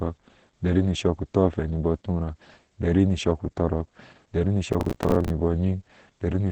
dari ni shukifei mibɔɔ tuna, dari ni shukutɔrɔk, dari ni shukutɔrɔk nibs nyiŋ, dari ni